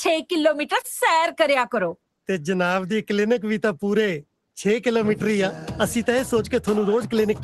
6 kilometre ਸੈਰ ਕਰਿਆ ਕਰੋ ਤੇ ਜਨਾਬ ਦੀ ਕਲੀਨਿਕ ਵੀ ਤਾਂ ਪੂਰੇ 6 ਕਿਲੋਮੀਟਰ ਹੀ ਆ ਅਸੀਂ ਤਾਂ ਇਹ ਸੋਚ ਕੇ ਤੁਹਾਨੂੰ ਰੋਜ਼ ਕਲੀਨਿਕ